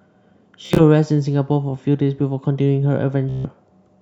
she will rest in Singapore for a few days before continuing her adventure